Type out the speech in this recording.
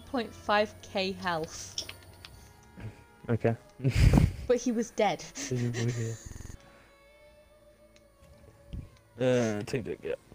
point five k health. Okay. but he was dead. uh, team didn't